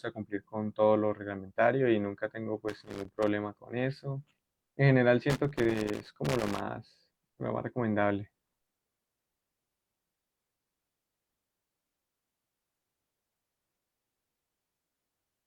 cumplir con todo lo reglamentario y nunca tengo pues ningún problema con eso. En general siento que es como lo más, lo más recomendable.